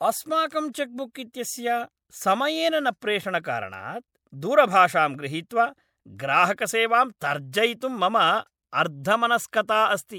अस्माकं cheque book इत्यस्य समयेन न प्रेषणकारणात् दूरभाषं गृहीत्वा ग्राहकसेवां तर्जयितुं मम अर्धमनस्कता अस्ति।